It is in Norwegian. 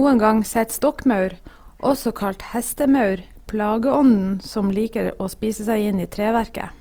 noen gang sett stokkmaur, også kalt hestemaur, plageånden som liker å spise seg inn i treverket?